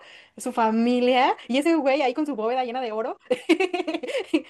su familia, y ese güey ahí con su bóveda llena de oro.